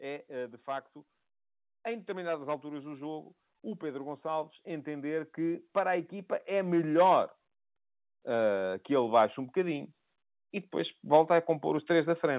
É, de facto, em determinadas alturas do jogo, o Pedro Gonçalves entender que para a equipa é melhor uh, que ele baixe um bocadinho e depois volta a compor os três da frente.